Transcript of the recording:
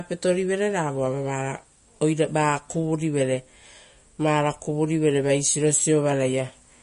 petorivere ra voava va kuvurivere, va kuvuirevere vaisiro siovaraia